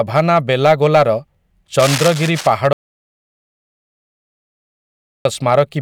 ଶ୍ରାଭାନାବେଲାଗୋଲାର ଚନ୍ଦ୍ରଗିରି ପାହାଡ଼ ଏକ ସ୍ମାରକୀ